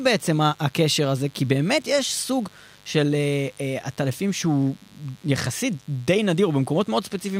בעצם הקשר הזה, כי באמת... באמת יש סוג של עטלפים אה, אה, שהוא יחסית די נדיר, הוא במקומות מאוד ספציפיים